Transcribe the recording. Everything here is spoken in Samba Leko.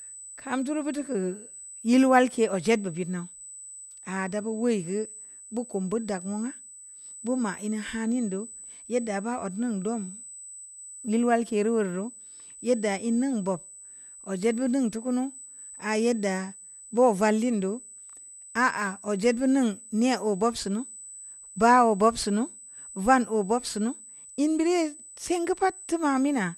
Kamdur vuduhu yilwalke ojedi binnaw adabau wegha bukun buda wang buma hi hanin du yada ba'adin ndwang hilwal keru'u rul yada lnin bob ojedi bunun tukunu ayadda bo valindu a'ah ojed venin niyo'o obobsunun bawu bobsunu van'o bob sunu lnin biri singapat tunamina